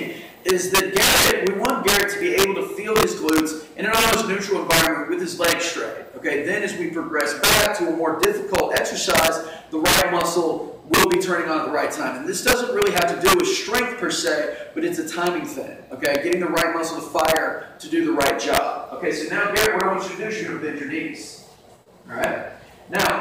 is that Garrett, we want Garrett to be able to feel his glutes in an almost neutral environment with his legs straight. Okay, then as we progress back to a more difficult exercise, the right muscle will be turning on at the right time. And this doesn't really have to do with strength per se, but it's a timing thing, okay? Getting the right muscle to fire to do the right job. Okay, so now Garrett, what I want you to do is you're gonna bend your knees, all right? Now,